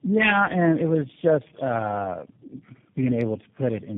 Yeah, and it was just. Uh, being able to put it